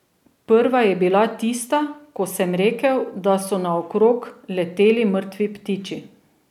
Prva je bila tista, ko sem rekel, da so naokrog leteli mrtvi ptiči.